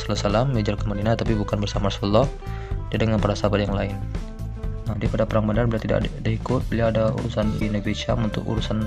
Rasulullah SAW hijrah ke Madinah tapi bukan bersama Rasulullah dia dengan para sahabat yang lain Nah, dia pada perang Badar beliau tidak ada ikut, beliau ada urusan di negeri Syam untuk urusan